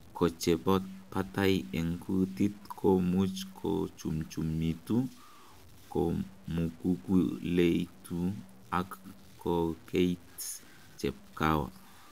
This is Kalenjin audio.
Kochebo batai en kutit komuch kochumchumitu, komukukuleikitu ala koikeit chepkawa.